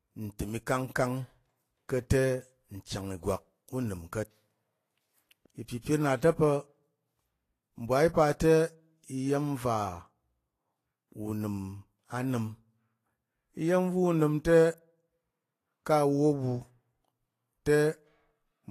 ntəm ikangkang ka̱t te, nchang ìgwak ûnəm ka̱t. Ipipir na ta̱ pa̱ mbwai pa te iya̱m va u nəm ka awo ɓu, te